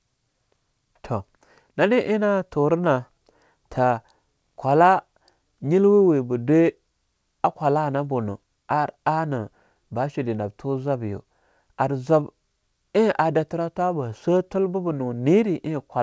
toh na ne ein natura nah tha kwalah nyil wawiba dwe a kwala na bunu, ar anah ba shode nab tu zwabya, ar zwab ein a datira twa ba swa tulbiba nu nere ein kwala